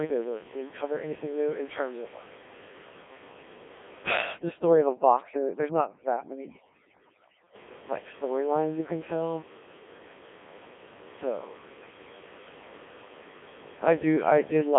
think they really did cover anything new in terms of like the story of a boxer. There's not that many like storylines you can tell. So I do I did